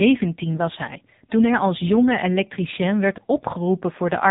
17 was hij toen hij als jonge elektricien werd opgeroepen voor de